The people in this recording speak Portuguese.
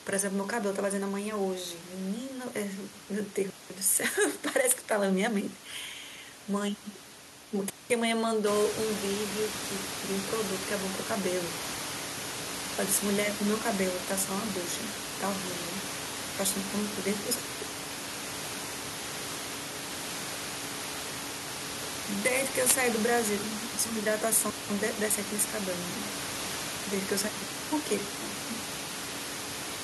Por exemplo, meu cabelo tava fazendo amanhã hoje. Menino, é, meu Deus do céu, parece que tá lá na minha mente. Mãe, porque mãe mandou um vídeo que, de um produto que é bom pro cabelo. Eu disse, mulher, o meu cabelo tá só uma bucha, tá horrível. Faz tempo que eu não cuido. Desde que eu, sa- desde que eu saí do Brasil, que eu não faço uma hidratação de- decente nesse cabelo, mulher. Desde que eu saí. Por quê?